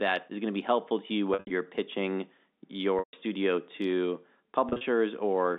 that is going to be helpful to you whether you're pitching your studio to publishers or